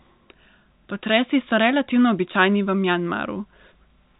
Potresi so relativno običajni v Mjanmaru.